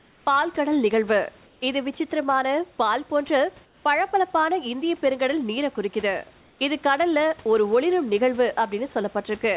பால் கடல் நிகழ்வு இது விசித்திரமான பால் போன்ற பழப்பளப்பான இந்திய பெருங்கடல் நீரை குறிக்குது இது கடல்ல ஒரு ஒளிரும் நிகழ்வு அப்படின்னு சொல்லப்பட்டிருக்கு